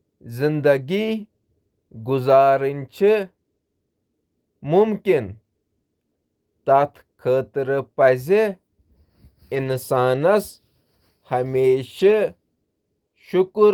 زِنٛدٕ روزُن مُمکِن، مگر تِمَو نِش ہیٚچھُن تہٕ برٛونٛہہ پکُن چھُ مُمکِن۔ افسوس چُھ زندگی ہنٛد اکھ فطری حصہٕ تہٕ اگر توہہٕ امہٕ سۭتۍ ہیٚچھو تہٕ بہتر انتخاب کرنہٕ خٲطرٕ استعمال کٔرِو